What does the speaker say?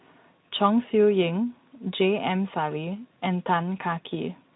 Chong Siew Ying J M Sali and Tan Kah Kee